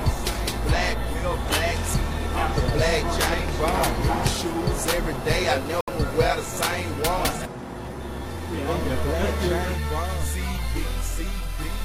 ones. Black wheel, black tee. I'm the black chain bomb. New shoes every day. I never wear the same ones. Yeah, I'm the black chain bomb.